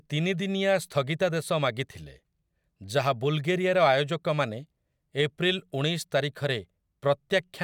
ତିନି ଦିନିଆ ସ୍ଥଗିତାଦେଶ ମାଗିଥିଲେ, ଯାହା ବୁଲ୍‌ଗେରିଆର ଆୟୋଜକମାନେ ଏପ୍ରିଲ୍ ଉଣେଇଶ ତାରିଖରେ ପ୍ରତ୍ୟାଖ୍ୟାନ